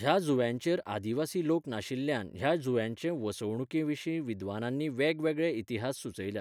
ह्या जुंव्यांचेर आदिवासी लोक नाशिल्ल्यान ह्या जुंव्यांचे वसणुकेविशीं विद्वानांनी वेगवेगळे इतिहास सुचयल्यात.